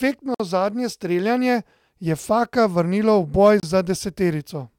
Perfektno zadnje streljanje je Faka vrnilo v boj za deseterico.